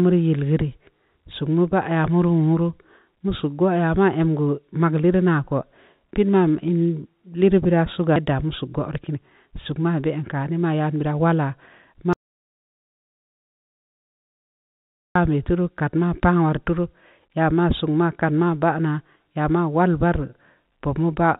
ware yel nga re'e suuneu ba ya wuru-wuru nuu suugue aya ma ən gue ma gue lii nga naku piit ma ən le le bera suuga yadda mu suk goro kiinii suug ma bə anka ne ma ya wala ma pa'a me tuuru kat ma pa'a war tuuru ya ma suuk ma kan ma bana'a ya ma war-war ppugmu bə